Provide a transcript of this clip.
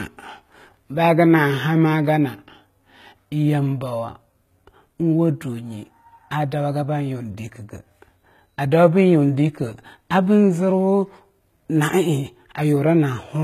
ba gana hama hagana yambouwa nwadunye adawaga binyudikge. Adaubn yundike a bnzireea na'a eing ayura na